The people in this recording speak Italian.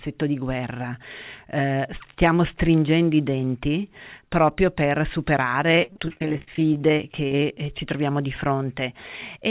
assetto di guerra, eh, stiamo stringendo i denti proprio per superare tutte le sfide che eh, ci troviamo di fronte. E,